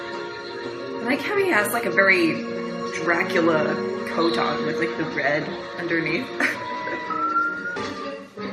like how he has like a very Dracula coat on with like the red underneath.